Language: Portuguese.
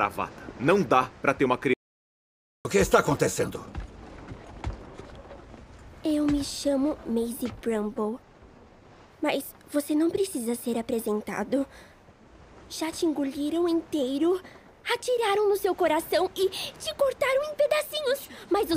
bravata. Não dá pra ter uma criança O que está acontecendo? Eu me chamo Maisie Bramble. Mas você não precisa ser apresentado. Já te engoliram inteiro, atiraram no seu coração e te cortaram em pedacinhos. Mas